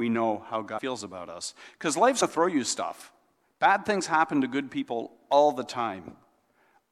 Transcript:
we know how God feels about us. Because life's to throw you stuff. Bad things happen to good people all the time.